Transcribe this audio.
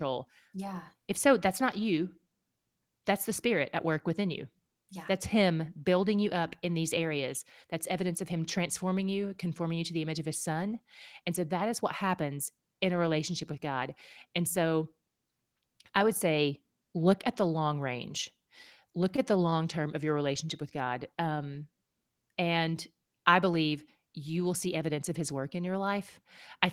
control? Yeah. If so, that's not you. That's the spirit at work within you. Yeah. That's him building you up in these areas. That's evidence of him transforming you, conforming you to the image of his son. And so that is what happens in a relationship with God. And so I would say look at the long range, look at the long term of your relationship with God. Um, and I believe you will see evidence of his work in your life. I